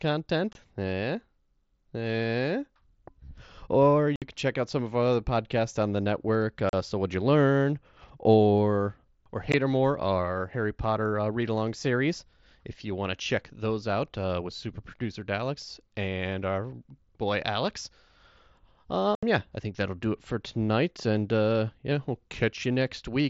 content. Eh? Eh? Or you can check out some of our other podcasts on the network. Uh, so, What'd You Learn? Or or Hatermore, our Harry Potter uh, read along series. If you want to check those out uh, with super producer Daleks and our boy Alex. Um, yeah, I think that'll do it for tonight. And uh, yeah, we'll catch you next week,